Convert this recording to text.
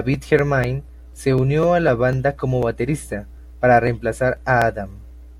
David Germain se unió a la banda como baterista, para reemplazar a Adam.